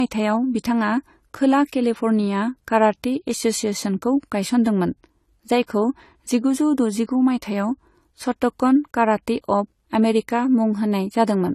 माइथायाव बिथाङा खोला केलिफ'र्निया काराटे एस'सिएशनखौ गायसनदोंमोन, जायखौ जिगुजौ दजिगु माइथायाव श'ट'कन काराटे अफ आमेरिका मुं होनाय जादोंमोन।